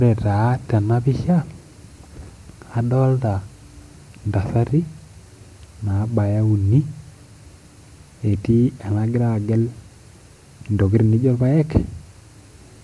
Ore taa tenapisha adolta ntasati nabaya uni etii enagira agel ntokitin nijo orpaek